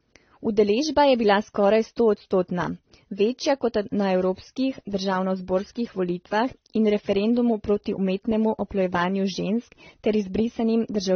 Udeležba je bila skoraj stoodstotna, večja kot na evropskih, državnozborskih volitvah in referendumu proti umetnemu oplojevanju žensk ter izbrisanim